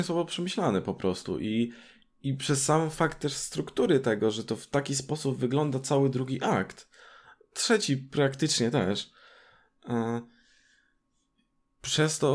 słabo przemyślane po prostu i i przez sam fakt też struktury tego, że to w taki sposób wygląda cały drugi akt, trzeci praktycznie też. E, przez